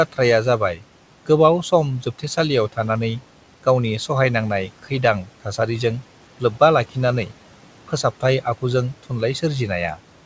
बाथ्रायाजाबाय गोबाव सम जोबथेसालिआव थानानै गावनि सहायनांनाय खैदां थासारिजों लोबबा लाखिनानै फोसाबथाइ आखुजों थुनलाइ सोरजिनाया